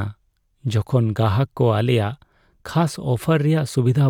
ᱡᱚᱠᱷᱚᱱ ᱜᱟᱦᱟᱠ ᱠᱚ ᱟᱞᱮᱭᱟᱜ ᱠᱷᱟᱥ ᱚᱯᱷᱟᱨ ᱨᱮᱭᱟᱜ ᱥᱩᱵᱤᱫᱷᱟ